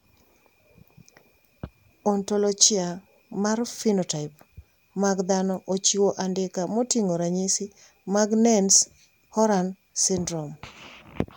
Ontologia mar phenotype mag dhano ochiwo andika moting`o ranyisi mag Nance Horan syndrome.